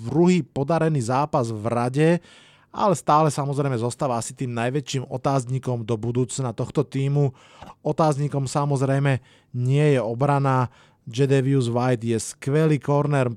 druhý podarený zápas v rade, ale stále samozrejme zostáva asi tým najväčším otáznikom do budúcna tohto týmu. Otáznikom samozrejme nie je obrana. Jadavius White je skvelý corner,